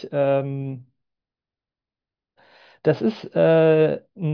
ähm, das ist äh,